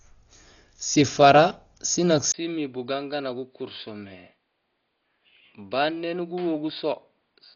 Sifara siin nak simiir bugaan ganja gukuur so mé. Baan néni guwoguul so